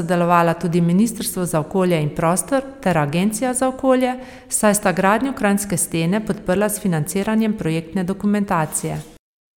sodelovala tudi ministrstvo za okolje in prostor ter Agencija za okolje, saj sta gradnjo kranjske stene podprla s financiranjem projektne dokumentacije.